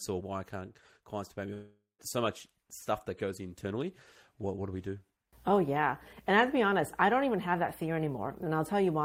or why can't clients to pay me a There's so much stuff that goes internally. What what do we do? Oh, yeah. And I have to be honest, I don't even have that fear anymore. And I'll tell you why